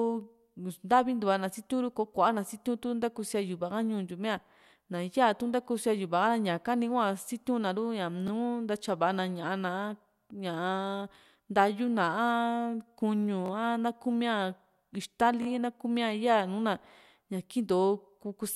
nta´vintua na sitiuru ko kua´na sitiuru tu´tu ntakusía yu´va ha ñuu ntiu mia n´a yatu sakusía yu´va ñaka ni hua situna ru nùù ntatya va´a na ña´a na a ñaa ntayuna a kuñu a nakumíaa ixtali nakumia yaa nùù na ña kinto kò´o kusa